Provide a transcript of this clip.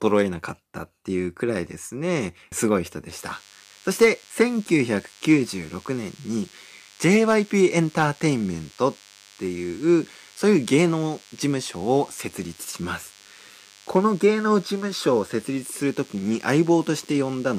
衰えなかったっていうくらいですね、すごい人でした。そして、1996年に JYP エンターテインメントっていう、そういう芸能事務所を設立します。この芸能事務所を設立するときに相棒として呼んだ